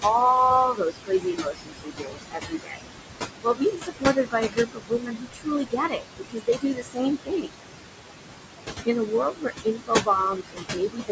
all those crazy emotions we deal with every day while being supported by a group of women who truly get it because they do the same thing. In a world where info bombs and daily